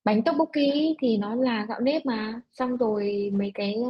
bánh tteokbokki thì nó là gạo nếp mà xong rồi mấy cái